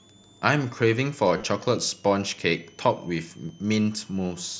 I am craving for a chocolate sponge cake topped with mint mousse